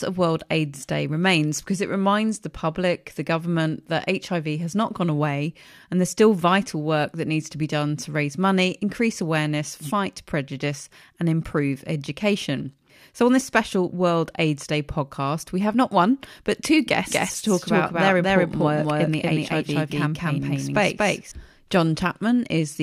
of World AIDS Day remains because it reminds the public, the government, that HIV has not gone away and there's still vital work that needs to be done to raise money, increase awareness, fight prejudice, and improve education. So, on this special World AIDS Day podcast, we have not one, but two guests to talk about their important work in the HIV campaigning space. Jon Chapman is